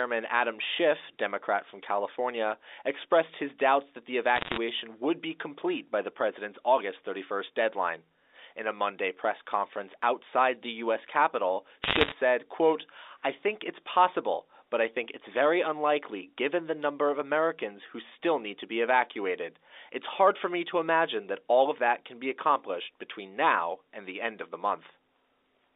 Chairman Adam Schiff, Democrat from California, expressed his doubts that the evacuation would be complete by the president's August 31st deadline. In a Monday press conference outside the U.S. Capitol, Schiff said, quote, I think it's possible, but I think it's very unlikely given the number of Americans who still need to be evacuated. It's hard for me to imagine that all of that can be accomplished between now and the end of the month.